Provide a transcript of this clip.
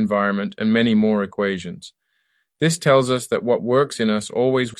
environment, and many more equations. This tells us that what works in us always works